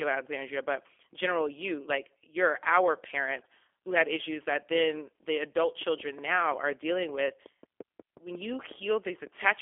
Alexandria, but general you, like your our parents who had issues that then the adult children now are dealing with when you heal these attachment